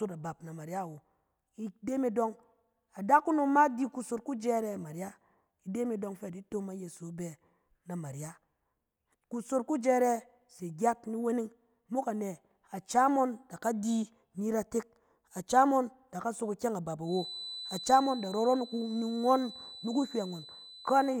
abap na marya wo. Ide me dɔng, adakunom ma di kusot kujɛrɛ amarya, ide me dɔng, a di tom ayeso di bɛ na marya. Kusot kujɛrɛ se gyat ni weneng, mok anɛ? Acam ɔng da ka di ni ratek, acam ɔng da ka sok ikyɛng abap awo, acam ɔng da rɔrɔ ni-ni. ngɔn. ni kuhywɛ ngɔn ka ni